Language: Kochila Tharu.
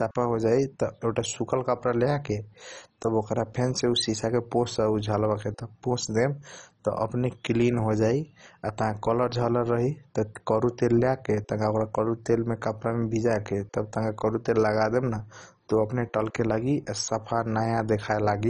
साफ होजई त एउटा सुखाल कपड़ा लेयके तब ओकर फेन से । उ सीसा झाल के पोष तब ओकर पोष देम त अपने क्लीन होजई आ टंक कलर झरल रही त करू तेल लेयके तनक ओकर करू तेल कपड़ा मे भिजाके तब तनक । करू तेल लगड़ें त अपने तालके लागि साफ नया देखेलगी